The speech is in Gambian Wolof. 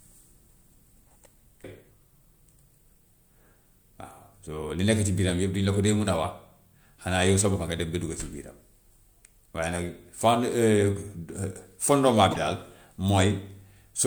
Waaw, so li nekk si biiram yëpp duñ la ko dee mun a wax, xanaa yow sa bopp nga dem ba dugga si biiram. Waaye nag fond fondement daal mooy soo